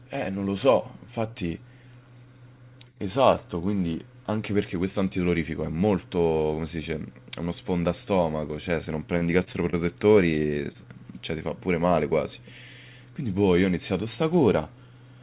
Eh, non lo so. Infatti Esatto, quindi anche perché questo antidolorifico è molto, come si dice, è uno sfondastomaco, cioè se non prendi i gastroprotettori, cioè ti fa pure male quasi. Quindi boh, io ho iniziato sta cura.